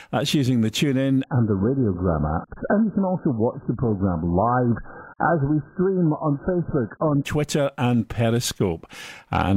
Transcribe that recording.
That's using the TuneIn and the Radiogram apps. And you can also watch the programme live as we stream on Facebook, on Twitter and Periscope. And